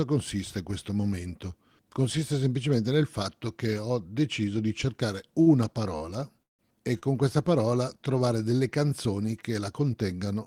consiste questo momento? Consiste semplicemente nel fatto che ho deciso di cercare una parola e con questa parola trovare delle canzoni che la contengano